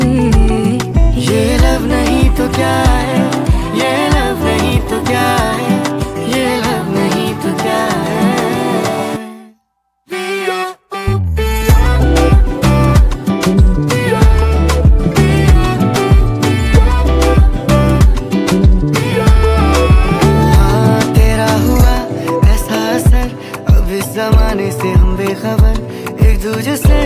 इस जमाने से हम बेखबर एक दूजे से